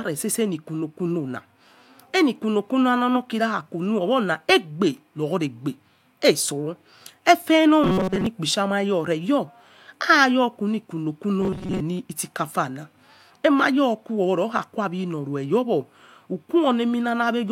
sese aine quolo quolona emie quolo quoloma quolowona aigbe none gbe esol, efe lonode nani ikpisha ma nai ore yo aiyo quoli quolo quolo aiue isikafa na aima yokuyowo hikhi akha kuwa awioi nore we yowo ukhuo one mina yo